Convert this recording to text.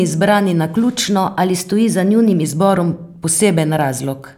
izbrani naključno, ali stoji za njunim izborom poseben razlog?